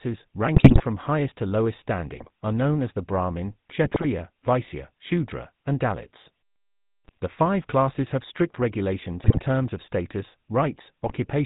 ranking from highest to lowest standing, are known as the Brahmin, Kshatriya, Vaisya, Shudra, and Dalits. The five classes have strict regulations in terms of status, rights, occupations,